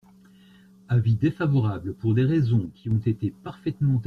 Avis défavorable pour les raisons qui ont été parfaitement